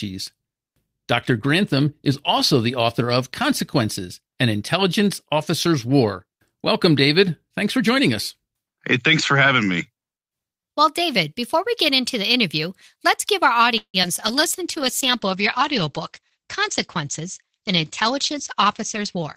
Dr. Grantham is also the author of Consequences An Intelligence Officer's War. Welcome, David. Thanks for joining us. Hey, thanks for having me. Well, David, before we get into the interview, let's give our audience a listen to a sample of your audiobook, Consequences An Intelligence Officer's War.